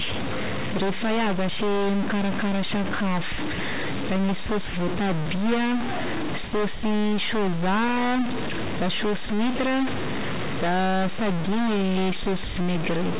rehefa iaho zashy mikaraka sakafo, da ny sôsy voatabia, sôsy sôza, da sôsy witra, da sy adigno eh sôsy vinaigrety.